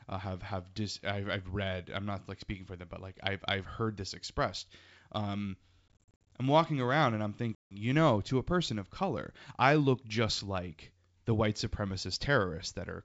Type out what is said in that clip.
uh, have have dis- I've, I've, read. I'm not like speaking for them, but like I've I've heard this expressed. Um, I'm walking around and I'm thinking, you know, to a person of color, I look just like the white supremacist terrorists that are